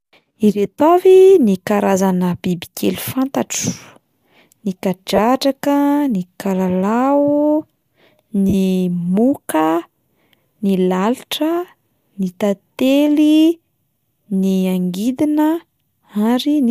Ireto avy ny karazana bibikely fantatro: ny kadradraka, ny kalalao, ny moka, ny lalitra, ny tantely, ny angidina ary